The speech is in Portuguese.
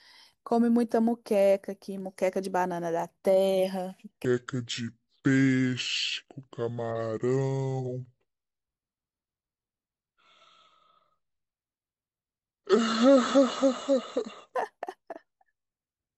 Come muita muqueca aqui, muqueca de banana da terra, muqueca de peixe com camarão.